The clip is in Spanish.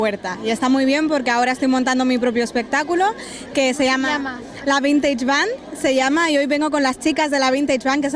puerta y está muy bien porque ahora estoy montando mi propio espectáculo que se llama, La Vintage Band, se llama y hoy vengo con las chicas de la Vintage Band que